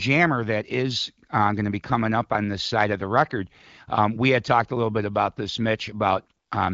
Jammer, that is uh, going to be coming up on this side of the record. Um, we had talked a little bit about this, Mitch, about uh,